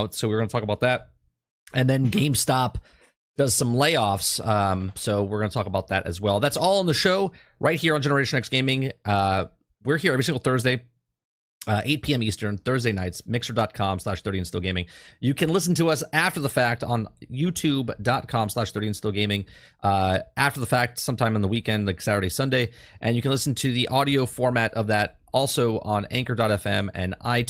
out, so we're going to talk about that. And then GameStop does some layoffs, um, so we're going to talk about that as well. That's all on the show right here on Generation X Gaming. Uh, we're here every single Thursday, uh, 8 p.m. Eastern, Thursday nights, mixer.com slash 30 and still gaming. You can listen to us after the fact on youtube.com slash 30 and still gaming. Uh, after the fact, sometime on the weekend, like Saturday, Sunday. And you can listen to the audio format of that also on anchor.fm and